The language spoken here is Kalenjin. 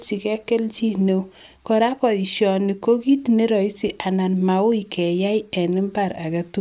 inyorchigei kelchin neo. Kora boisioni ko kit ne roisi anan maui keyai eng imbar age